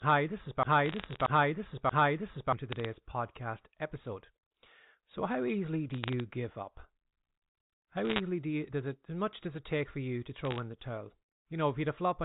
to today's podcast episode. So, how easily do you give up? How easily do you, does it, How much does it take for you to throw in the towel? You know, if you'd a flop